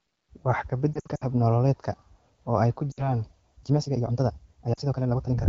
Wax ka beddelka hab-nololeedka oo ay ku jiraan jimicsiga iyo cuntada ayaa sidoo kale lagu talin karaa.